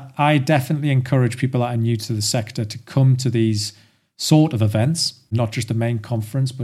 I definitely encourage people that are new to the sector to come to these sort of events, not just the main conference, but